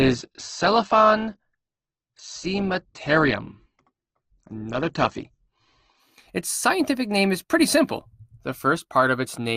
is Sceliphron caementarium. Another toughie. Its scientific name is pretty simple. The first part of its